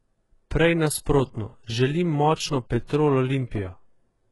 Prej nasprotno, želim močno Petrol Olimpijo.